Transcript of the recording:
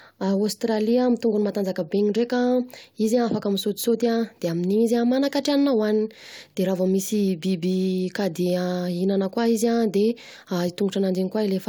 a Aostralia amin’ny tongony matanjaka be iny ndreka an, izy afaka misôtisôty an, de amin’ny izy manakatra hanina hoanina, de raha vao misy biby ka de hihinana koa izy an, de i tongotra ananjy koa